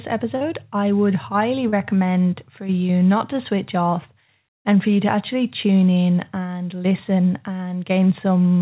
episode, I would highly recommend for you not to switch off and for you to actually tune in and listen and gain some